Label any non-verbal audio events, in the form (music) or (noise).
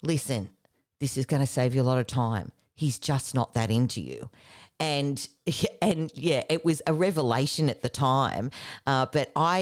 "Listen, this is going to save you a lot of time. He's just not that into you." and (laughs) and yeah, it was a revelation at the time. Uh, but I